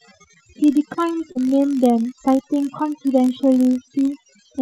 he declined to name them citing confidentiality